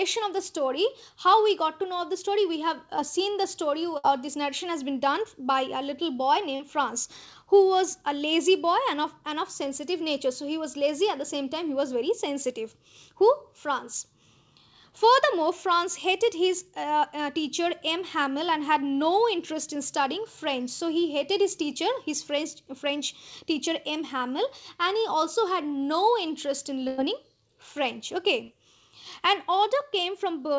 of the story, how we got to know of the story, we have uh, seen the story or uh, this narration has been done by a little boy named Franz who was a lazy boy and of, and of sensitive nature. So he was lazy at the same time he was very sensitive. Who? Franz. Furthermore, Franz hated his uh, uh, teacher M. Hamel and had no interest in studying French. So he hated his teacher, his French, French teacher M. Hamel and he also had no interest in learning French. Okay. An order came from